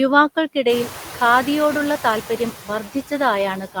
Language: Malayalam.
യുവാക്കള്‍ക്കിടയില്‍ ഖാദിയോടുള്ള താത്പര്യം വര്‍ധിച്ചതായാണു